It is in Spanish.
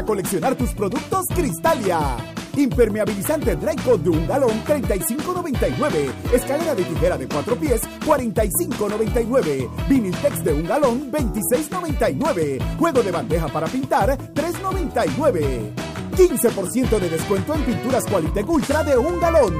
coleccionar tus productos Cristalia. Impermeabilizante Draco de un galón 35.99. Escalera de tijera de cuatro pies 45.99. Viniltex de un galón 26.99. Juego de bandeja para pintar 3.99. 15% de descuento en pinturas Qualitec Ultra de un galón.